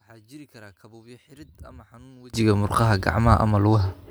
Waxaa jiri kara kabuubyo, xiirid, ama xanuun wejiga, murqaha, gacmaha ama lugaha.